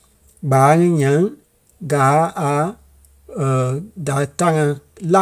Kpaɣâŋ ŋí nyaŋ gaa a da ta ŋai la